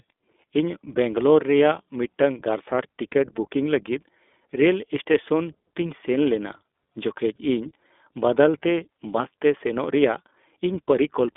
ᱤᱧ ᱵᱮᱝᱜᱟᱞᱳᱨ ᱨᱮᱭᱟᱜ ᱢᱤᱫᱴᱟᱝ ᱜᱟᱨᱥᱟᱨ ᱴᱤᱠᱤᱴ ᱵᱩᱠᱤᱝ ᱞᱟᱹᱜᱤᱫ ᱨᱮᱞ ᱥᱴᱮᱥᱚᱱ ᱛᱤᱧ ᱥᱮᱱ ᱞᱮᱱᱟ ᱡᱚᱠᱷᱮᱡ ᱤᱧ ᱵᱟᱫᱟᱞᱛᱮ ᱵᱟᱥᱛᱮ ᱥᱮᱱᱚᱜ ᱨᱮᱭᱟᱜ ᱤᱧ ᱯᱚᱨᱤᱠᱚᱞᱯᱚᱱᱟ